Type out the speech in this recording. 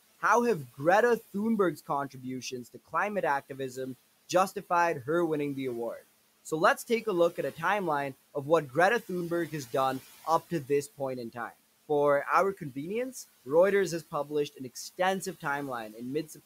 how have Greta Thunberg's contributions to climate activism justified her winning the award? So let's take a look at a timeline of what Greta Thunberg has done up to this point in time. For our convenience, Reuters has published an extensive timeline in mid